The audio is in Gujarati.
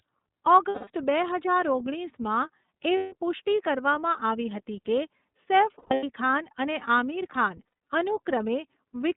ઓગસ્ટ બે હજાર ઓગણીસમાં, એવી પુષ્ટિ કરવામાં આવી હતી કે સૈફ અલી ખાન અને આમિર ખાન અનુક્રમે